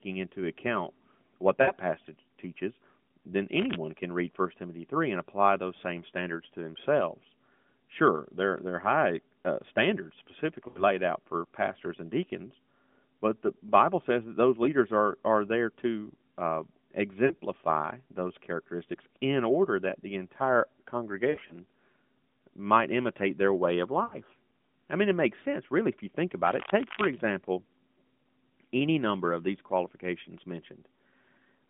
into account what that passage teaches." Then anyone can read 1 Timothy three and apply those same standards to themselves. Sure, they're they're high uh, standards specifically laid out for pastors and deacons, but the Bible says that those leaders are, are there to uh, exemplify those characteristics in order that the entire congregation might imitate their way of life. I mean, it makes sense, really, if you think about it. Take, for example, any number of these qualifications mentioned.